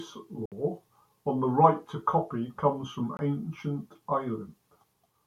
case-law on the right to copy comes from ancient Ireland.